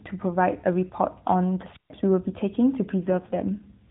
to provide A report on the steps we will be taking to preserve them